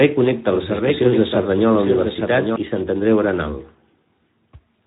El servei connecta les estacions de Cerdanyola Universitat i Sant Andreu Arenal.